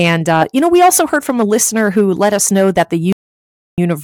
And, uh, you know, we also heard from a listener who let us know that the